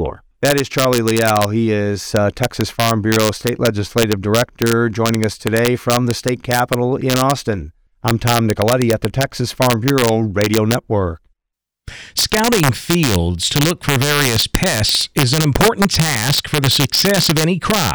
floor. That is Charlie Leal. He is uh, Texas Farm Bureau State Legislative Director, joining us today from the state capitol in Austin. I'm Tom Nicoletti at the Texas Farm Bureau Radio Network. Scouting fields to look for various pests is an important task for the success of any crop.